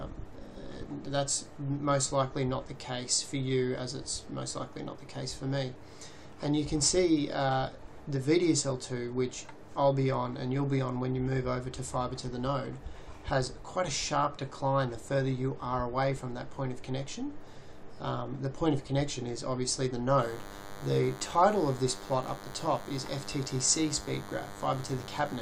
that's most likely not the case for you, as it's most likely not the case for me. And you can see. Uh, the VDSL2, which I'll be on and you'll be on when you move over to fiber to the node, has quite a sharp decline the further you are away from that point of connection. Um, the point of connection is obviously the node. The title of this plot up the top is FTTC speed graph, fiber to the cabinet,